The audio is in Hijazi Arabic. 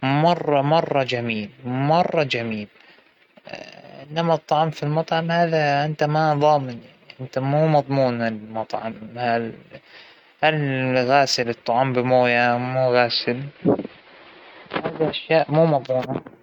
وأولادى والناس اللى أحبهم وهكذا.